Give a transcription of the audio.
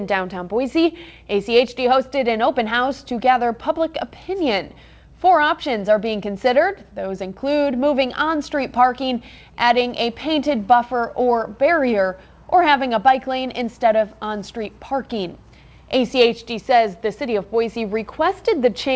downtown Boise. ACHD hosted an open house to gather public opinion. Four options are being considered. Those include moving on-street parking, adding a painted buffer or barrier, or having a bike lane instead of on-street parking. ACHD says the city of Boise requested the change